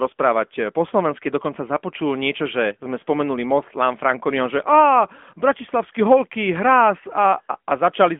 rozprávať eh, po slovensky, dokonca započul niečo, že sme spomenuli most Lám Frankonion, že a bratislavský holky, hráz a, a, a začali